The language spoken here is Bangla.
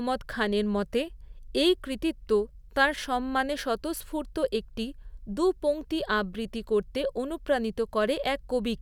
আহমদ খানের মতে, এই কৃতিত্ব তাঁর সম্মানে স্বতঃস্ফূর্ত একটি দু'পংক্তি আবৃত্তি করতে অনুপ্রাণিত করে এক কবিকে।